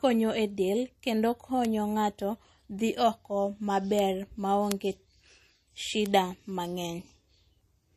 konyo e del, kendo konyo ng'ato dhi oko maber maonge shida mang'eny.